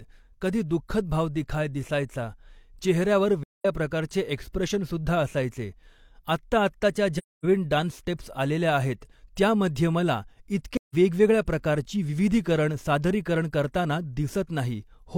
कधी दुख्खद भाव दिखाय दिसायचा, चेहऱ्यावर प्रकारचे एक्सप्रेशनसुद्धा असायचे, आत्ता आत्ताच्या ज्या नवीन डान्स स्टेप्स आलेल्या आहेत, त्यामध्ये मला इतक्या वेगवेगळ्या प्रकारची विविधीकरण सादरीकरण करताना दिसत नाही, हो